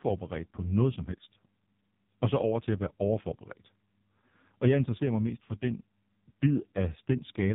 uforberedt på noget som helst, og så over til at være overforberedt. Og jeg interesserer mig mest for den bid af den skala,